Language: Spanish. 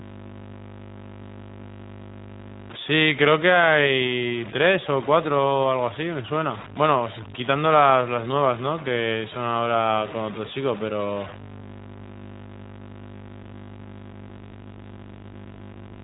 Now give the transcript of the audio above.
Sí, creo que hay tres o cuatro o algo así, me suena. Bueno, s- quitando las, las nuevas, ¿no? Que son ahora con otro chico, pero...